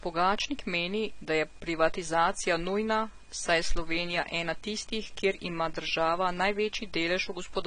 Pogačnik meni, da je privatizacija nujna, saj je Slovenija ena tistih, kjer ima država največji delež v